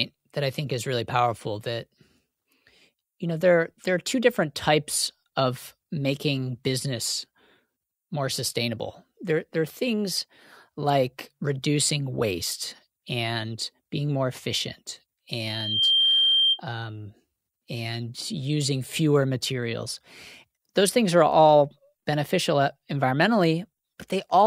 that I think is really powerful that you know there there are two different types of making business more sustainable. There there are things like reducing waste and being more efficient and um, and using fewer materials those things are all beneficial uh, environmentally, but they